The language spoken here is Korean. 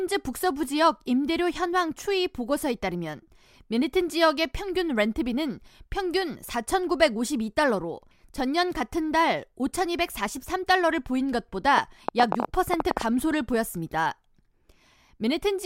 퀸즈 북서부 지역 임대료 현황 추이 보고서에 따르면 맨해튼 지역의 평균 렌트비는 평균 4,952달러로 전년 같은 달 5,243달러를 보인 것보다 약 6% 감소를 보였습니다. 맨해튼